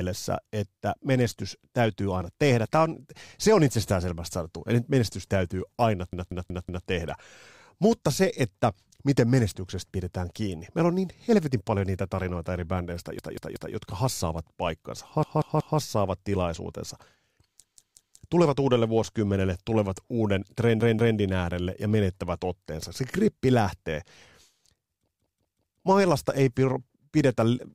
mielessä, että menestys täytyy aina tehdä. Tämä on, se on itsestään selvästi sanottu, eli menestys täytyy aina tehdä. Mutta se, että miten menestyksestä pidetään kiinni. Meillä on niin helvetin paljon niitä tarinoita eri bändeistä, jotka hassaavat paikkansa, hassaavat tilaisuutensa, tulevat uudelle vuosikymmenelle, tulevat uuden trendin äärelle ja menettävät otteensa. Se grippi lähtee. Mailasta ei pidetä